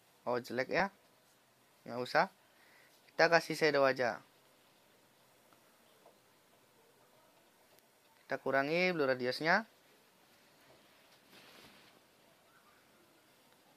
oh jelek ya nggak usah kita kasih shadow aja kita kurangi blur radiusnya